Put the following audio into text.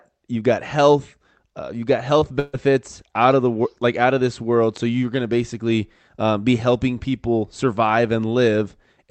you've got health uh, you've got health benefits out of the like out of this world so you're going to basically um, be helping people survive and live